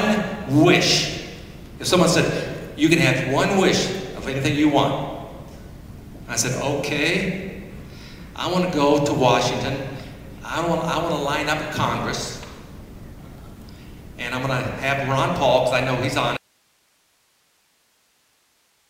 wish, if someone said, you can have one wish of anything you want. I said, okay, I want to go to Washington. I want, I want to line up Congress. And I'm going to have Ron Paul, because I know he's honest.